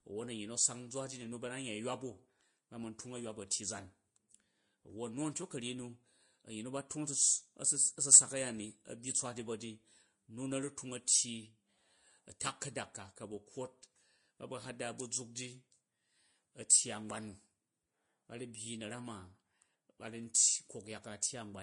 a̱won a̱won a̱nyi nu a̱ sang azwa ji nn naba na nyai aywap u̱, ba man tung a̱ywap u̱ a̱tyi zan, won nu a̱ntyok ka̱ryi nu a̱nyyi nu ba̱ tung a̱susak a̱ya ni a̱byyi tswa ji bat i nuna sa tung a̱tyi a̱tak a ka̱dak ka, ka a̱ bu̱ kkwot na ba̱ hada bu̱ zuk ji a̱ tyi a̱ngbam nu ba̱ ru byyi na̱ram baru nlcok yak a̱tyi ạngban.